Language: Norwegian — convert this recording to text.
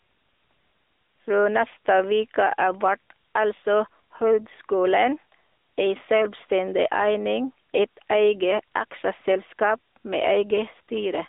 Frå neste veke av vert altså høgskulen ei sjølvstendig eining, eit eige aksjeselskap med eige styre.